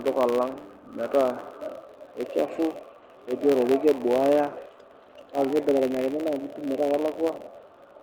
olduka lang' metaa keichafu ketii orerei kebuaya naa teneibelekenyakini nayii pii metaa kelakua